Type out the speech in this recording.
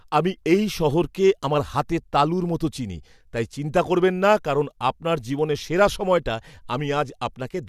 আমি এই শহরকে আমার হাতের তালুর মতো চিনি, তাই চিন্তা করবেন না কারণ আপনার জীবনের সেরা সময়টা আমি আজ আপনাকে